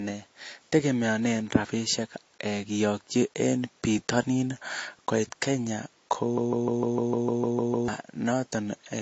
ne tegemeonen rabishek kiyokyi en bitonin koit Kenya ko noton